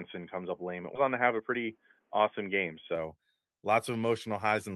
Robinson comes up lame at on to have a pretty awesome game. So lots of emotional highs and